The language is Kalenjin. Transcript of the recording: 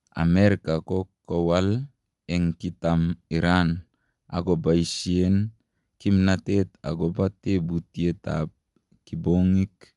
Amerika ko kowal en kitam iran ak kopaishen kipnatet agopa teputiet ap kiponyik